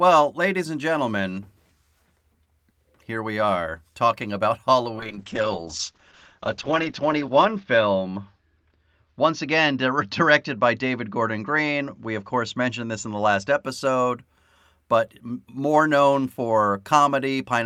well ladies and gentlemen here we are talking about Halloween Kills, a 2021 film. Once again, di- directed by David Gordon Green. We, of course, mentioned this in the last episode, but m- more known for comedy,